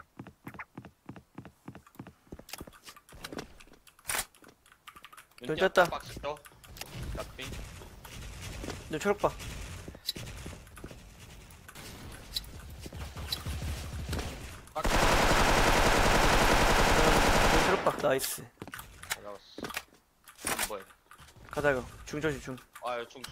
눈떴다박 초록 박스. 음, 초록 봐. 나이스. 나왔어. 뭐야? 가 중저지 중. 아, 중중